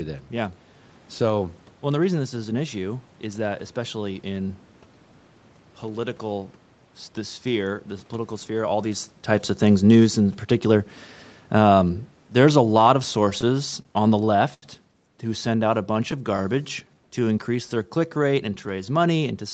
Then, yeah. So, well, and the reason this is an issue is that, especially in political the sphere, this political sphere, all these types of things, news in particular, um, there's a lot of sources on the left who send out a bunch of garbage to increase their click rate and to raise money and to